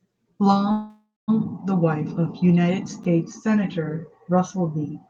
Long, the wife of United States Senator Russell B.